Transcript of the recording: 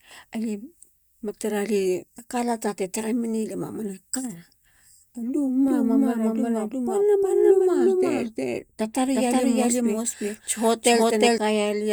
alia mataralia takalata ti taramenilia mamana ka. a luma. mamana luma. man panna man luma ti tareyalia i mosbi. Ats hotel tina kayalia.